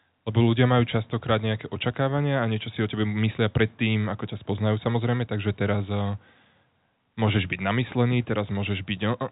Lebo ľudia majú častokrát nejaké očakávania a niečo si o tebe myslia predtým, ako ťa spoznajú samozrejme, takže teraz eh, môžeš byť namyslený, teraz môžeš byť, uh,